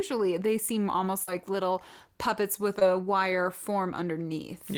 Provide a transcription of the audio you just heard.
usually they seem almost like little puppets with a wire form underneath.